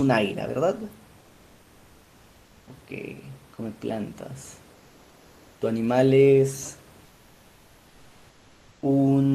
un águila, ¿verdad? Ok, come plantas. ¿Tu animal es un...